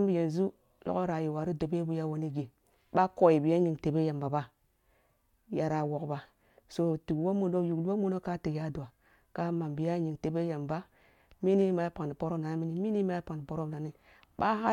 di yanzu logho rayuwa ri dobe biya wani ghi ъai koyi biya ying tebe yamba bah yara wogh ba so tig woh muno yugli woh mumo ka tigya ah du’a ka mambiya nying tebe yamba mi ni maya pagni poroh ngha ni mini ma pagni poroh na na ъah har